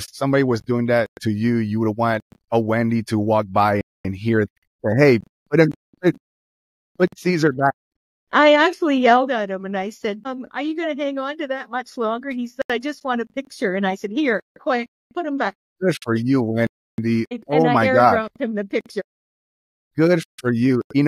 if somebody was doing that to you, you would want a Wendy to walk by and hear, "Hey, put him, put Cesar back." I actually yelled at him and I said, um, "Are you going to hang on to that much longer?" He said, "I just want a picture." And I said, "Here, quick, put him back." Good for you, Wendy. And oh my God! Him the picture. Good for you. You